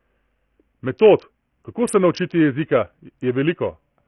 Metod, kako se naučiti jezika, je veliko.